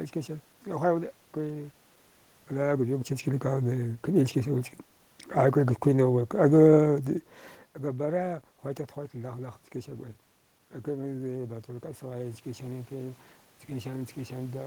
chkane ahuwai wuda kaike lawanga ving chkinsene kawud kəi chkan sene gabaraya huitigh thuita thahthah chkin sane ai kaze batura ka sghai chkan sani ke chken sanike chkensani chkinsani da